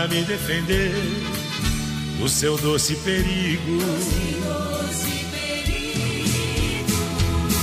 me defender do seu doce perigo.